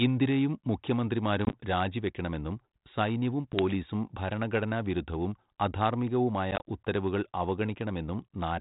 ഇന്ദിരയും മുഖ്യമന്ത്രിമാരും രാജിവെക്കണമെന്നും സൈന്യവും പോലീസും ഭരണഘടനാ വിരുദ്ധവും അധാർമികവുമായ ഉത്തരവുകൾ അവഗണിക്കണമെന്നും